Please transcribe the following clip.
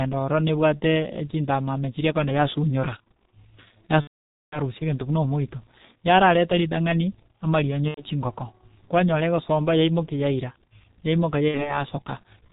ororo nebwate echintamama chiria ekoenda yasunyora, yarusia egento buna omoito, yarareta ritang'ani, amarionyo echingoko. Kwanyora egosomba yaimokia yaira, yaimoka yaira yasoka